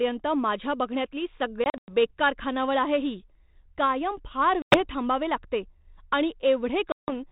माझ्या बघण्यातली सगळ्यात बेकार खानावळ आहे ही. कायम फार थांबावे लागते आणि एवढे करून